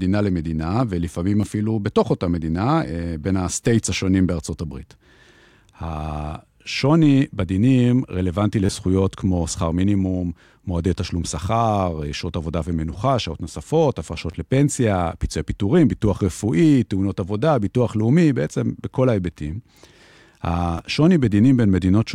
למדינה, ולפעמים אפילו בתוך אותה מדינה, בין הסטייטס השונים בארצות הברית. שוני בדינים רלוונטי לזכויות כמו שכר מינימום, מועדי תשלום שכר, שעות עבודה ומנוחה, שעות נוספות, הפרשות לפנסיה, פיצוי פיטורים, ביטוח רפואי, תאונות עבודה, ביטוח לאומי, בעצם בכל ההיבטים. השוני בדינים בין מדינות